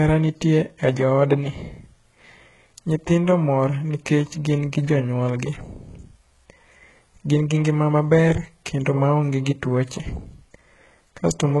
hera nitie e joodni. Nyithindo mor nikech gin gi jonyuolgi, gin gi ngima maber kendo maonge gi tuoche. Kasto